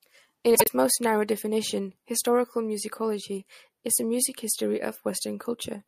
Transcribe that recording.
In its most narrow definition, historical musicology is the music history of Western culture.